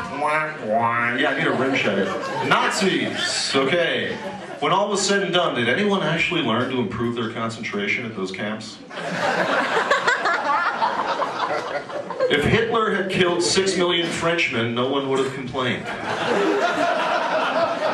I need a rim shaker. Nazis! Okay. When all was said and done, did anyone actually learn to improve their concentration at those camps? if Hitler had killed six million Frenchmen, no one would have complained.